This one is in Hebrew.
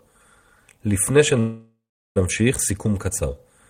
לפני שנמשיך, סיכום קצר.